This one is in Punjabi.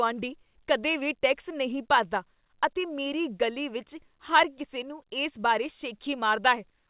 ਗੁਆਂਢੀ ਕਦੇ ਵੀ ਟੈਕਸ ਨਹੀਂ ਭਰਦਾ ਅਤੇ ਮੇਰੀ ਗਲੀ ਵਿੱਚ ਹਰ ਕਿਸੇ ਨੂੰ ਇਸ ਬਾਰੇ ਸ਼ੇਖੀ ਮਾਰਦਾ ਹੈ।